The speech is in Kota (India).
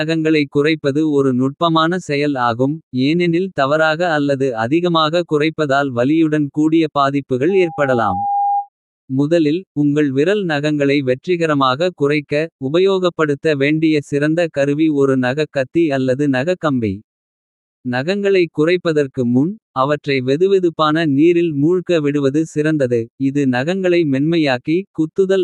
நகங்களை குறைப்பது ஒரு நுட்பமான செயல் ஆகும். ஏனெனில் தவறாக அல்லது அதிகமாக குறைப்பதால். வலியுடன் கூடிய பாதிப்புகள் ஏற்படலாம் முதலில். உங்கள் விரல் நகங்களை வெற்றிகரமாக குறைக்க. உபயோகப்படுத்த வேண்டிய சிறந்த கருவி ஒரு நகக் கத்தி. அல்லது நகக் கம்பி நகங்களை குறைப்பதற்கு முன். அவற்றை வெதுவெதுப்பான நீரில் மூழ்க விடுவது சிறந்தது. இது நகங்களை மென்மையாக்கி குத்துதல்